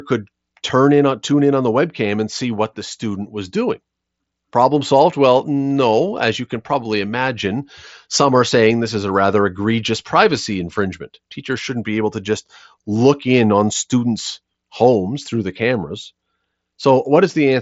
could turn in on tune in on the webcam and see what the student was doing. Problem solved? Well, no. As you can probably imagine, some are saying this is a rather egregious privacy infringement. Teachers shouldn't be able to just look in on students' homes through the cameras. So, what is the